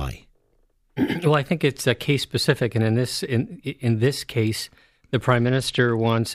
why? Well, I think it's a uh, case specific, and in this in in this case, the prime minister wants